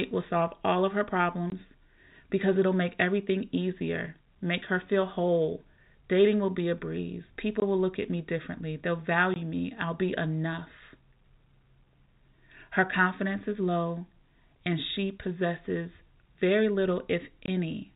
will solve all of her problems because it'll make everything easier, make her feel whole, Dating will be a breeze. People will look at me differently. They'll value me. I'll be enough. Her confidence is low, and she possesses very little, if any,